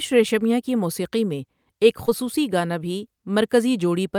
ریشمیا کی موسیقی میں ایک خصوصی گانا بھی مرکزی جوڑی پر